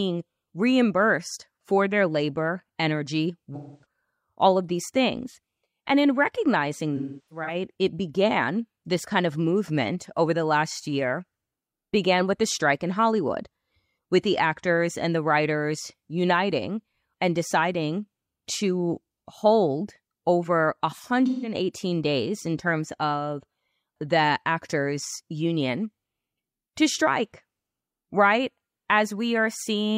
reimbursed for their labor, energy, all of these things. And in recognizing this, right, it began this kind of movement over the last year began with the strike in Hollywood, with the actors and the writers uniting and deciding to hold over 118 days in terms of the actors union to strike right as we are seeing